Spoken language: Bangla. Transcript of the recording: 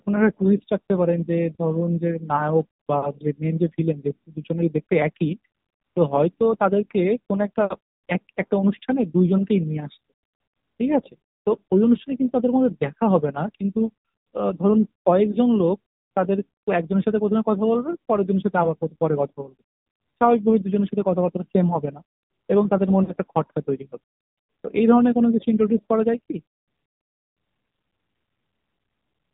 কোনো একটা টুইস্ট রাখতে পারেন যে ধরুন যে নায়ক বা যে মেন যে ভিলেন যে দুজনেরই দেখতে একই তো হয়তো তাদেরকে কোন একটা এক একটা অনুষ্ঠানে দুইজনকেই নিয়ে আসতো ঠিক আছে তো ওই অনুষ্ঠানে কিন্তু তাদের মধ্যে দেখা হবে না কিন্তু আহ, ধরুন কয়েকজন লোক তাদের একজনের সাথে প্রথমে কথা বলবে পরের জনের সাথে আবার পরে কথা বলবে স্বাভাবিকভাবে দুজনের সাথে কথাবার্তা সেম হবে না এবং তাদের মনে একটা খটকা তৈরি হবে তো এই ধরনের কোনো কিছু ইন্ট্রোডিউস করা যায় কি